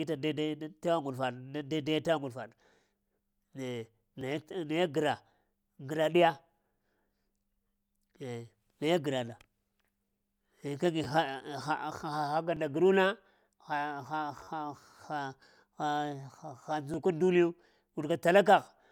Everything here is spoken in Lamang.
ta dai dai da tewa ŋguɗa faa daidai tewa ŋguɗu faɗ eh na naye gra, graɗiya eh na ye gra ɗa, aya kagi ha ha ah ha ka nda gru na, ha-ha-ha-ha-ha ha ndzuk ŋ duniyu wurka tala kagh